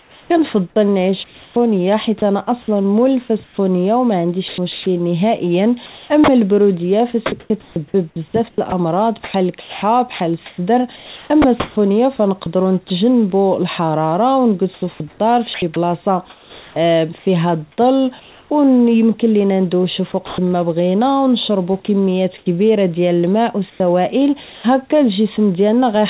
كنفضل نعيش فالسخونية حيت انا اصلا مولفة السخونية و معنديش مشكل نهائيا اما البرودية فكتسبب بزاف تالامراض بحال الكحة بحال الصدر اما السخونية فنقدرو نتجنبو الحرارة و نكلسو فالدار فشي بلاصة فيها الضل و يمكن لينا ندوشو فوقتنا بغينا و نشربو كميات كبيرة ديال الماء و السوائل و هكا الجسم ديالنا